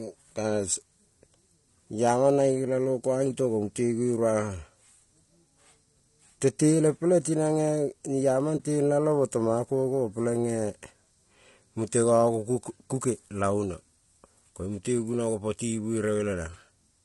kasana iama nono nelalomo ping mo gueron abe tenelalo mo tong muta gogon kuke la unuo ko mute guno gopo ti buere be le